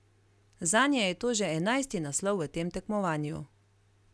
Zanje je to že enajsti naslov v tem tekmovanju.